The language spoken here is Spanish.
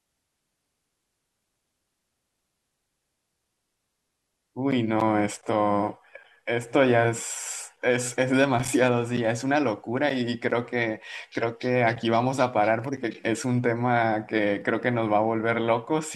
Uy, no, esto, esto ya es, es, es demasiado, sí, es una locura y creo que, creo que aquí vamos a parar porque es un tema que creo que nos va a volver locos si